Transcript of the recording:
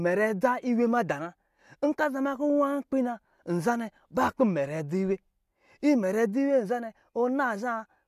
mɛrɛ adza iwe madā na. Nicɛ za ma kɔ̄ n wā nkpi na, nzanɛ, baa kɔ̄ n mɛrɛ dzii iwe. Imɛrɛ dzii iwe nzanɛ, ɔ na za